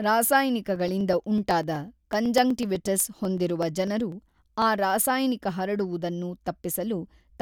ರಾಸಾಯನಿಕಗಳಿಂದ ಉಂಟಾದ ಕಾಂಜಂಕ್ಟಿವಿಟಿಸ್ ಹೊಂದಿರುವ ಜನರು ಆ ರಾಸಾಯನಿಕ ಹರಡುವುದನ್ನು ತಪ್ಪಿಸಲು